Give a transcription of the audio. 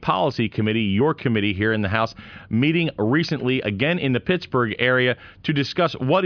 policy committee, your committee here in the House, meeting recently again in the Pittsburgh area to discuss what